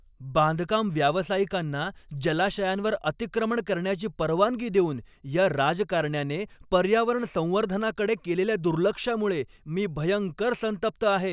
बांधकाम व्यावसायिकांना जलाशयांवर अतिक्रमण करण्याची परवानगी देऊन या राजकारण्याने पर्यावरण संवर्धनाकडे केलेल्या दुर्लक्षामुळे मी भयंकर संतप्त आहे.